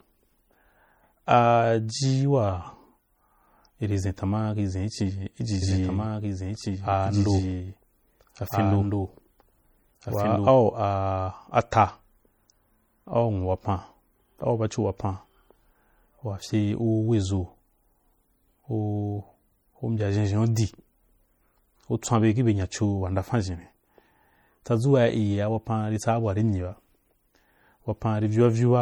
aji waa iri ʒan tanma iri ʒen i jiji a ndo afīn ndo waa, au a ata, au nwu wapan, au baco wapan wa fye u we ʒo u, u mbya ʒhenʒhen’u di, u tswambe ki bye nyaco wa ndafan fin tsadʒu waa iyia wapan ri tsaa abu wa ri mye ba, wapan ri vyia vyuba,